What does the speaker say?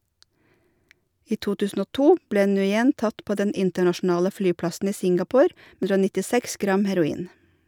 I 2002 ble Nguyen tatt på den internasjonale flyplassen i Singapore 396 gram heroin.